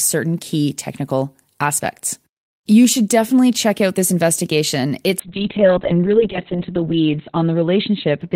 certain key technical aspects. You should definitely check out this investigation. It's detailed and really gets into the weeds on the relationship